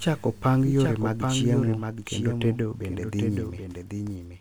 Ichako pang yore mag chiemo kendo tedo bende dhi nyime.